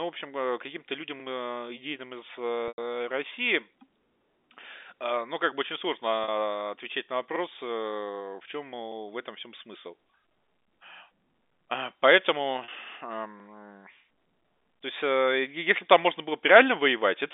но, в общем, каким-то людям идейным из России а, ну, как бы очень сложно а, отвечать на вопрос, э, в чем э, в этом всем смысл. А, поэтому, то есть, э, если бы там можно было реально воевать,